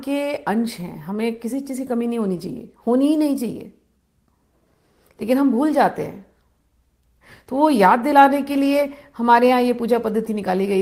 के अंश हैं हमें किसी चीज़ की कमी नहीं होनी चाहिए होनी ही नहीं चाहिए लेकिन हम भूल जाते हैं तो वो याद दिलाने के लिए हमारे यहाँ ये पूजा पद्धति निकाली गई